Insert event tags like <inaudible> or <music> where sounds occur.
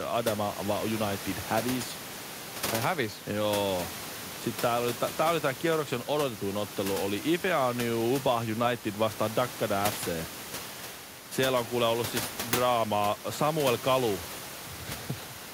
2-1, Adama United hävis. hävis? Joo. Sitten täällä oli, tää oli tää kierroksen odotetuin ottelu, oli Ifeaniu Uba United vastaan Dakkada FC. Siellä on kuule ollut siis draamaa. Samuel Kalu <laughs>